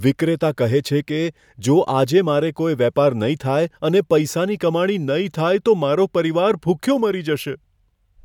વિક્રેતા કહે છે કે, જો આજે મારે કોઈ વેપાર નહીં થાય અને પૈસાની કમાણી નહીં થાય, તો મારો પરિવાર ભૂખ્યો મરી જશે.